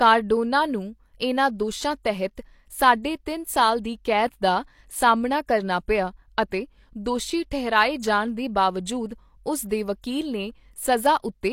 Cardano ਨੂੰ ਇਹਨਾਂ ਦੋਸ਼ਾਂ ਤਹਿਤ ਸਾਢੇ ਤਿੰਨ ਸਾਲ ਦੀ ਕੈਦ ਦਾ ਸਾਹਮਣਾ ਕਰਨਾ ਪਿਆ ਅਤੇ ਦੋਸ਼ੀ ਠਹਿਰਾਏ ਜਾਣ ਦੇ ਬਾਵਜੂਦ ਉਸ ਦੇ ਵਕੀਲ ਨੇ ਸਜ਼ਾ ਉੱਤੇ